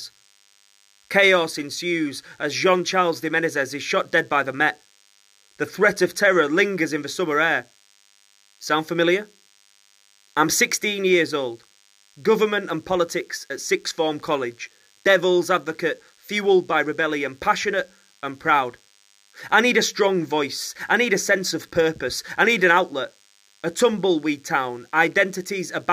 Chaos ensues as Jean Charles de Menezes is shot dead by the Met. The threat of terror lingers in the summer air. Sound familiar? I'm 16 years old. Government and politics at sixth form college. Devil's advocate, fueled by rebellion, passionate and proud. I need a strong voice. I need a sense of purpose. I need an outlet a tumbleweed town, identities